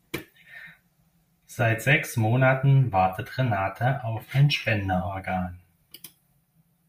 Seit sechs Monaten wartet Renate auf ein Spenderorgan.